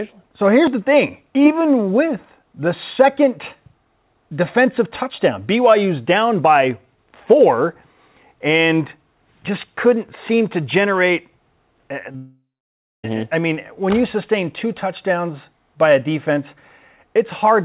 occasionally. So here's the thing even with the second defensive touchdown, BYU's down by four and just couldn't seem to generate uh, Mm-hmm. I mean, when you sustain two touchdowns by a defense, it's hard